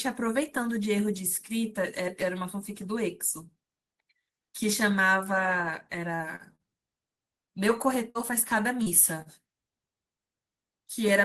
aproveitando de erro de escrita. é- Era uma fanfic do Exo, que chamava. Era. Meu corretor faz cada missa. Que era